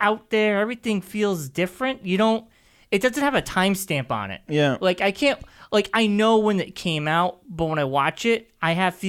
out there. Everything feels different. You don't. It doesn't have a timestamp on it. Yeah. Like I can't. Like I know when it came out, but when I watch it, I have